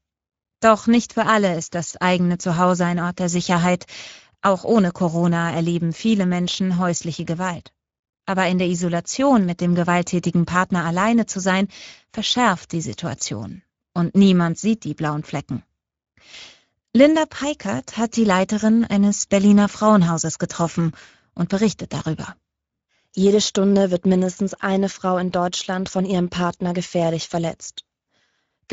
Doch nicht für alle ist das eigene Zuhause ein Ort der Sicherheit. Auch ohne Corona erleben viele Menschen häusliche Gewalt. Aber in der Isolation mit dem gewalttätigen Partner alleine zu sein, verschärft die Situation. Und niemand sieht die blauen Flecken. Linda Peikert hat die Leiterin eines Berliner Frauenhauses getroffen und berichtet darüber. Jede Stunde wird mindestens eine Frau in Deutschland von ihrem Partner gefährlich verletzt.